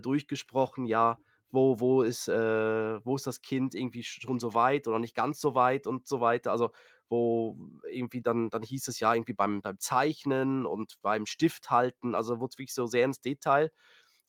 durchgesprochen, ja, wo, wo ist, äh, wo ist das Kind irgendwie schon so weit oder nicht ganz so weit und so weiter. Also, wo irgendwie dann, dann hieß es ja irgendwie beim, beim Zeichnen und beim Stifthalten, also wurde es wirklich so sehr ins Detail.